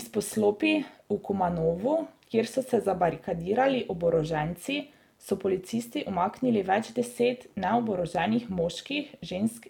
Iz poslopij v Kumanovu, kjer so se zabarikadirali oboroženci, so policisti umaknili več deset neoboroženih moških, žensk